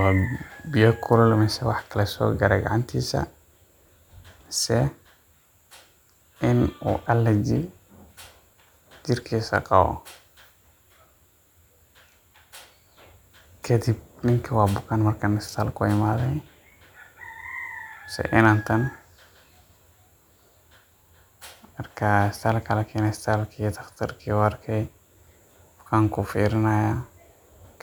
biyo kulul ama wax kale soo gaareen gacantiisa, mise in allergy jirkiisa uu qabo. Kadib, ninkii oo fekeraya wuu imid isbitaalka, isbitaalka ayaa la keenay, doctor-kiina wuu arkay, bukaanka ayuu fiirinayaa.